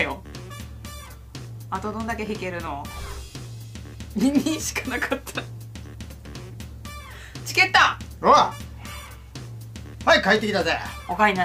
よあとどんだけ引けるの2人しかなかったチケットおっはい帰ってきたぜおかえりな